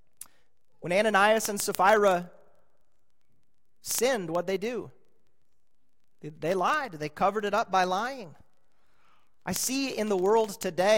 When Ananias and Sapphira sinned, what they do? They lied. They covered it up by lying. I see in the world today